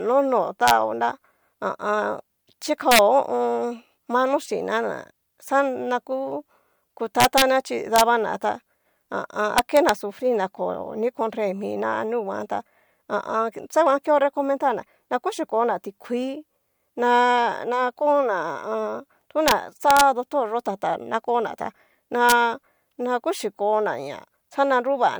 no no tao na ha a an chikao ho o on. mano chinna ná, xana ku kutataná chí dabana ta akena sufrir na ko ni konremina a nuguan, ta ha a an. xanguan keo recomentar ná nakuchi koona tikuii na- na kona ha a an. tuna xá doctor yó tata na konatá na- na kuxhí kona ñá xana nruvana